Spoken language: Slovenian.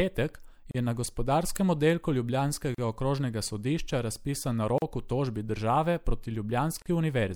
petek, je na gospodarskem oddelku ljubljanskega okrožnega sodišča razpisan narok v tožbi države proti ljubljanski univerzi.